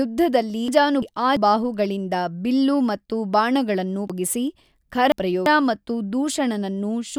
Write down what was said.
ಯುದ್ಧದಲ್ಲಿ ಆಜಾನು ಬಾಹುಗಳಿಂದ ಬಿಲ್ಲು ಮತ್ತು ಬಾಣಗಳನ್ನು ಪ್ರಯೋಗಿಸಿ ಖರ ಮತ್ತು ದೂಶಣನನ್ನು